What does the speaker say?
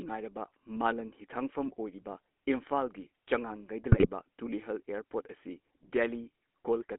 ꯉꯥꯏꯔꯕ ꯃꯥꯂꯪ ꯍꯤꯊꯥꯡꯐꯝ ꯑꯣꯏꯔꯤꯕ ꯏꯝꯐꯥꯜꯒꯤ ꯆꯉꯥꯡꯉꯩꯗ ꯂꯩꯕ ꯇꯨꯂꯤꯍꯜ ꯑꯦꯌꯔꯄꯣꯔꯠ ꯑꯁꯤ ꯗꯦꯜꯂꯤ, ꯀꯣꯜꯀꯥꯇꯥ,